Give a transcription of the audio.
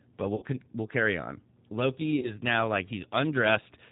But we'll con- we'll carry on. Loki is now like he's undressed,